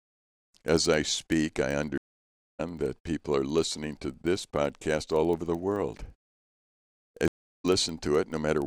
As I speak, I understand that people are listening to this podcast all over the world. As listen to it, no matter